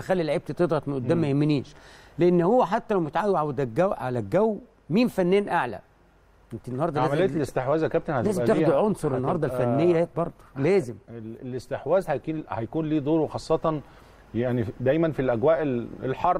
اخلي لعيبتي تضغط من قدام ما يهمنيش لان هو حتى لو متعود على الجو على الجو مين فنان اعلى انت النهارده عمليه الاستحواذ يا كابتن لازم تاخد عنصر النهارده الفنيه برضه لازم الاستحواذ هيكون هيكون ليه دور وخاصه يعني دايما في الاجواء الحاره